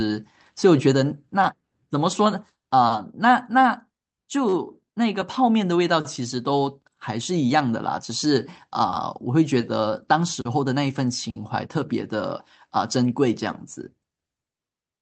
吃，所以我觉得那怎么说呢？啊、那那就那个泡面的味道其实都还是一样的啦，只是啊、我会觉得当时候的那一份情怀特别的啊、珍贵这样子。